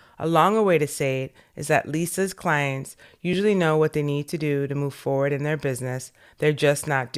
A longer way to say it is that Lisa's clients usually know what they need to do to move forward in their business, they're just not